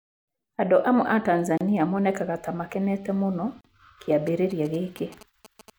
Andũ amwe a Tanzania monekaga ta makene mũno kĩambĩrĩria gĩkĩ.